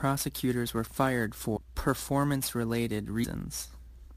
prosecutors were fired for "performance-related" reasons.